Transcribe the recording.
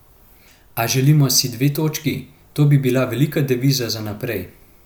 A želimo si dve točki, to bi bila velika deviza za naprej.